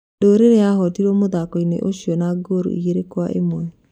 Ndũruri yahootirwo mũthako-inĩ ũcio na ngooru igĩrĩ kwa ĩmwe.